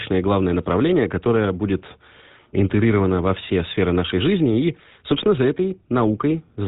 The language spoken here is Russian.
и главное направление, которое будет интегрировано во все сферы нашей жизни, и, собственно, за этой наукой, за